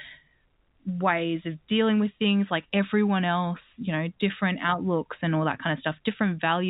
ways of dealing with things like everyone else, you know, different outlooks and all that kind of stuff, different values